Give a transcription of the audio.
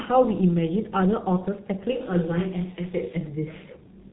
how we imagined other authors tackling a line as epic as this